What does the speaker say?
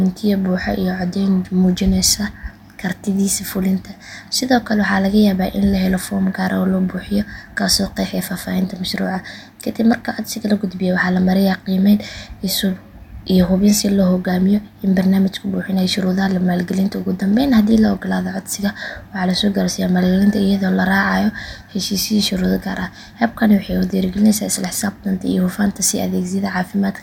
dukumiintiyo buuxa iyo caddeyn muujinaysa kartidiisa fulinta. Sidoo kale waxaa laga yaabaa in la helo foom gaar ah oo la buuxiyo kaasoo qeexaya faahfaahinta mashruuca. Kadib marka codsiga la gudbiyo waxaa la mariyaa qiimeyn iyo hubin si loo go’aamiyo in barnaamijku buuxinayo shuruudaha maalgelinta. Ugu dambayn haddii la oggolaado codsiga waxaa lasoo gaarsiyaa maalgelinta iyadoo la raacayo heshiisyo iyo shuruudo gaar ah. Habkani wuxuu dhiirrigeliyaa isla xisaabtan iyo hufnaan si adeegyada caafimaadka